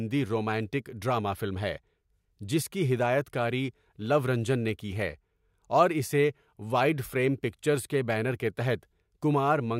Hindi romantic drama film ہے جس کی ہدایت کاری لو رنجن نے کی ہے اور اسے وائیڈ فریم پکچرز کے بینر کے تحت کمار